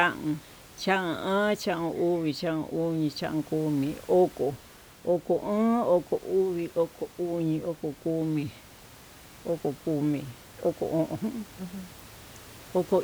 chaon, chaon oon, chaon uvi, chaon komi, oko, oko oon, oko uvi, oko uñi, oko komi, oko o'on, oko